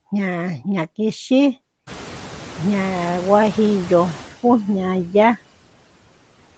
jña jña kixí jña guajiyo kú jña yá